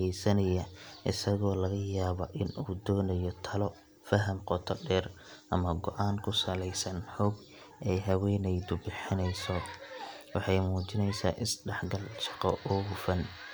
dhegeysanaya, isagoo laga yaabo in uu doonayo talo, faham qoto dheer, ama go'aan ku saleysan xog ay haweeneydu bixineyso. Waxay muujinaysaa is-dhexgal shaqo oo hufan,